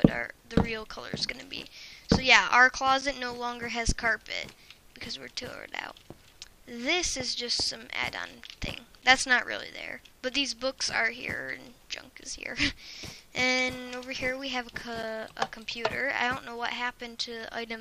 our, the real color is going to be. So yeah, our closet no longer has carpet because we're toured out. This is just some add-on thing. That's not really there. But these books are here and junk is here. and over here we have a, co a computer. I don't know what happened to item